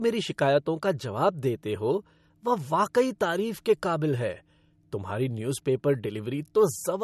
मेरी शिकायतों का जवाब देते हो वह वाकई तारीफ के काबिल है। तुम्हारी न्यूज़पेपर डिलीवरी तो